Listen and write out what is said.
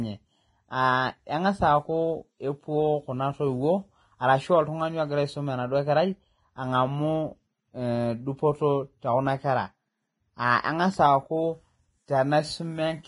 enye , engasaa aku epuo kuna toiwuo arashu oltungani ogira aisum enaduo kerai angamu dupoto te kuna kera engasaa aaku tenaisum